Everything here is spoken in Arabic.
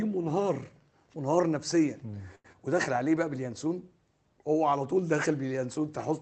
منهار منهار نفسيا وداخل عليه بقى باليانسون هو على طول داخل باليانسون تحس